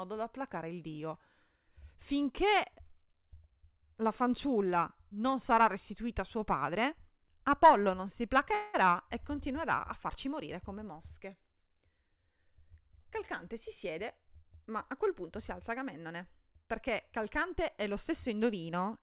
modo da placare il dio. Finché la fanciulla non sarà restituita a suo padre, Apollo non si placherà e continuerà a farci morire come mosche. Calcante si siede, ma a quel punto si alza Agamennone perché Calcante è lo stesso indovino